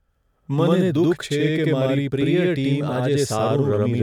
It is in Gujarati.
મને દુઃખ છે કે મારી પ્રિય ટીમ આજે સારું રમી